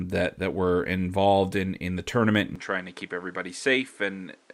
that, that were involved in, in the tournament and trying to keep everybody safe. And